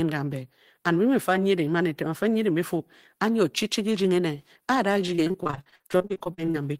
kambe and bafii ba- nyide, ba ned elẽn ba fii ba nyide bi fuu anyi ochi chi kirding ene, a-a da ndi kenkwa chiom nki ko ke enyiana